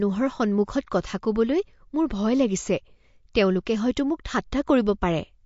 মানুহৰ সন্মুখত কথা ক'বলৈ মোৰ ভয় লাগিছে। তেওঁলোকে হয়তো মোক ঠাট্টা কৰিব পাৰে।